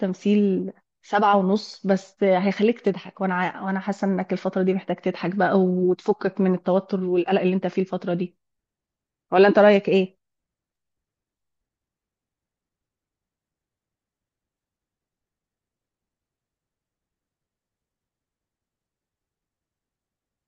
التمثيل سبعة ونص بس هيخليك تضحك وانا ع- وانا حاسه انك الفتره دي محتاج تضحك بقى وتفكك من التوتر والقلق اللي انت فيه الفتره دي ولا انت رأيك ايه